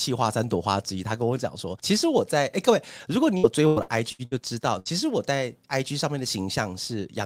气化三朵花之一，她跟我讲说。其实我在哎，各位，如果你有追我的 IG 就知道，其实我在 IG 上面的形象是阳